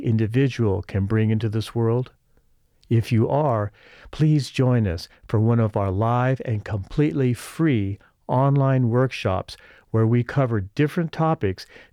individual, can bring into this world? If you are, please join us for one of our live and completely free online workshops where we cover different topics